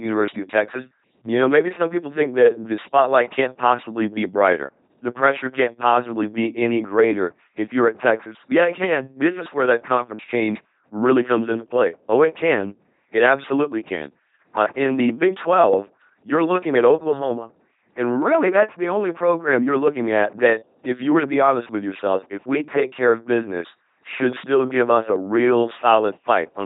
the University of Texas. You know, maybe some people think that the spotlight can't possibly be brighter. The pressure can't possibly be any greater if you're at Texas. Yeah, it can. This is where that conference change really comes into play. Oh, it can. It absolutely can. Uh, in the Big 12, you're looking at Oklahoma. And really, that's the only program you're looking at that, if you were to be honest with yourselves, if we take care of business, should still give us a real solid fight on